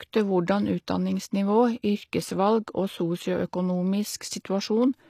hvordan utdanningsnivå, yrkesvalg og sosioøkonomisk situasjon